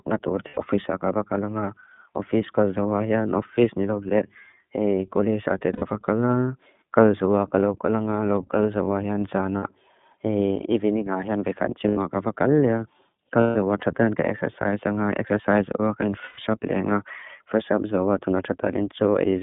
thokna tu orte ofisa kafa kala nga. Ofis kala jawa ian. Kala jawa kala nga, lau kala jawa ian tʃana. Ivi nika ian vefan jima kafa kala ian. Kala jawa tʃatan ka eksasaj jawa. Eksasaj jawa kani nfresa plenga. Fresa jawa tu na tʃata rin tʃo, e